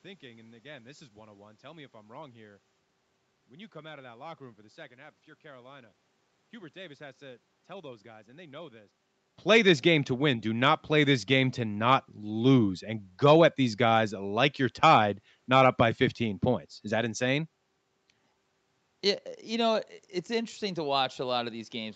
thinking, and again, this is 101. Tell me if I'm wrong here. When you come out of that locker room for the second half, if you're Carolina, Hubert Davis has to tell those guys, and they know this play this game to win. Do not play this game to not lose and go at these guys like you're tied, not up by 15 points. Is that insane? It, uh, you know, it's interesting to watch a lot of these games.